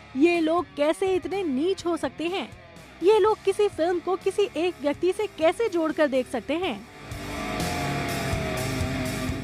ये लोग कैसे इतने नीच हो सकते हैं ये लोग किसी फिल्म को किसी एक व्यक्ति से कैसे जोड़कर देख सकते हैं